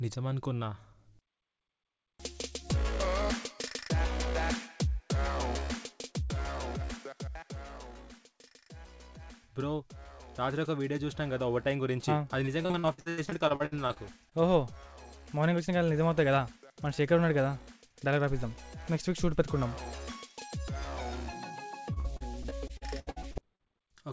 నిజమనుకున్నా bro రాత్రి ఒక video చూసినాం కదా ఓవర్ టైం గురించి అది నిజంగా మన ఆఫీస్లో చేసినట్టు కలబడింది నాకు ఓహో మార్నింగ్ వచ్చిన కదా నిజమవుతాయి కదా మన శేఖర్ ఉన్నాడు కదా డైలాగ్ రాపిద్దాం నెక్స్ట్ వీక్ షూట్ పెట్టుకున్నాం